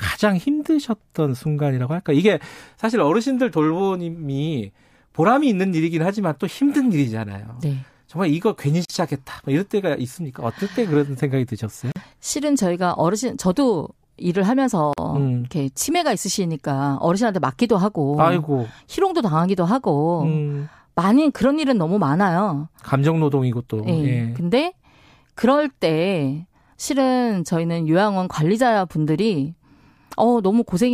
가장 힘드셨던 순간이라고 할까? 이게 사실 어르신들 돌보님이 보람이 있는 일이긴 하지만 또 힘든 일이잖아요. 네. 정말 이거 괜히 시작했다. 뭐 이럴 때가 있습니까? 어떨 때 그런 생각이 드셨어요? 실은 저희가 어르신, 저도 일을 하면서 음. 이렇게 치매가 있으시니까 어르신한테 맞기도 하고 아이고. 희롱도 당하기도 하고 음. 많이 그런 일은 너무 많아요. 감정 노동이고 또. 예. 예. 근데 그럴 때 실은 저희는 요양원 관리자분들이 어, 너무 고생이